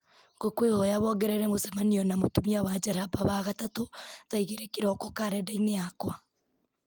ngũkwĩhoya wongerere mũcemanio na mũtumia wa njaramba wagatatũ thaa igĩrĩ kĩroko karenda-inĩ yakwa